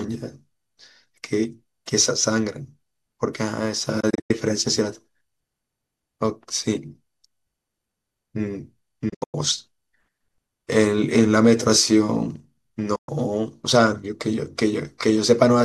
ya, que, que esa sangran, porque ajá, esa di- diferencia sí, la- o- sí, mm, no, s- en, en la menstruación, no, o sea, yo- que yo, que yo, que yo sepa no